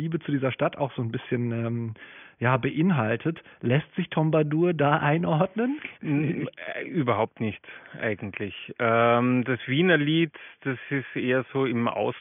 Liebe zu dieser Stadt auch so ein bisschen ähm, ja, beinhaltet. Lässt sich Tombadour da einordnen? Äh, überhaupt nicht eigentlich. Ähm, das Wiener Lied, das ist eher so im